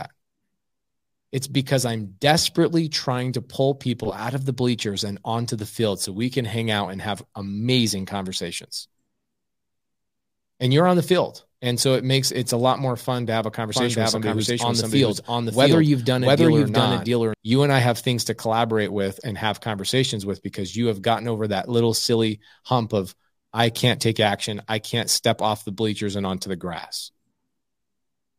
that? It's because I'm desperately trying to pull people out of the bleachers and onto the field so we can hang out and have amazing conversations. And you're on the field. And so it makes it's a lot more fun to have a conversation with somebody who's on the field, whether you've done a deal or not. You and I have things to collaborate with and have conversations with because you have gotten over that little silly hump of I can't take action, I can't step off the bleachers and onto the grass.